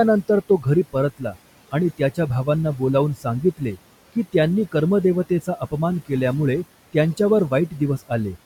त्यानंतर तो घरी परतला आणि त्याच्या भावांना बोलावून सांगितले की, त्यांनी कर्मदेवतेचा अपमान केल्यामुळे त्यांच्यावर वाईट दिवस आले.